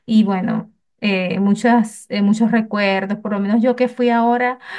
Y bueno, eh, muchas, eh, muchos recuerdos, por lo menos yo que fui ahora,